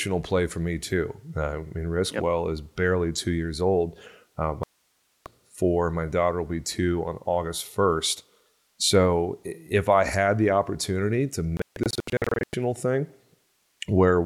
play for me, too. Uh, I mean, Riskwell yep. is barely two years old. Uh, my four, my daughter will be two on August 1st. So if I had the opportunity to make this a generational thing where